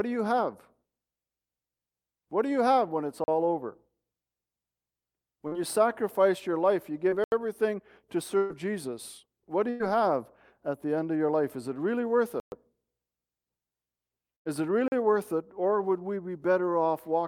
do you have? What do you have when it's all over? When you sacrifice your life, you give everything to serve Jesus. What do you have at the end of your life? Is it really worth it? Is it really worth it, or would we be better off